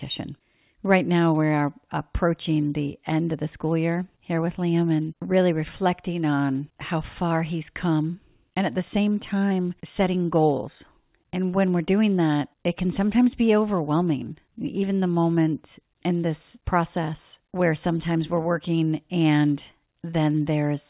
competition. Right now, we are approaching the end of the school year here with Liam and really reflecting on how far he's come. And at the same time, setting goals. And when we're doing that, it can sometimes be overwhelming. Even the moment in this process where sometimes we're working and then there's